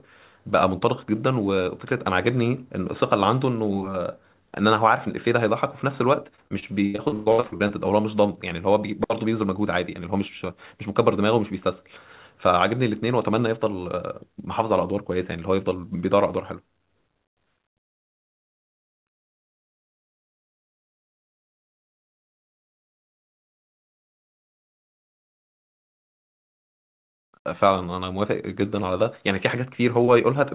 بقى منطلق جدا وفكره انا عاجبني ان الثقه اللي عنده انه آه، ان انا هو عارف ان الافيه ده هيضحك وفي نفس الوقت مش بياخد الموضوع ده فور جرانتد او هو مش ضامن يعني اللي هو بي... برضه بيبذل مجهود عادي يعني اللي هو مش مش مكبر دماغه ومش بيستسهل فعاجبني الاثنين واتمنى يفضل آه، محافظ على ادوار كويسه يعني اللي هو يفضل بيدور على ادوار حلوه فعلا انا موافق جدا على ده يعني في حاجات كتير هو يقولها